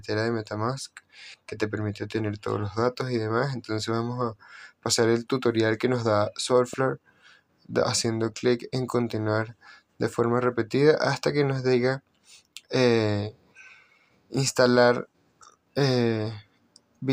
billetera de Metamask que te permite tener todos los datos y demás. Entonces vamos a pasar el tutorial que nos da Solflare haciendo clic en continuar de forma repetida hasta que nos diga eh, instalar eh,